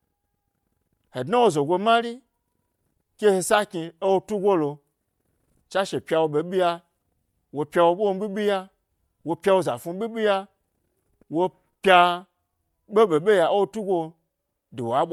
he dna wo zogo mari ke he sakri tu ewo tugolo tswashe pya wo ɓeɓi ya, wo pyawo ɓownu ɓiɓi ya, wo pya wo zafnu ɓiɓi ya, wo ɓėɓėɓė ya ewo tugo lo ɗye wa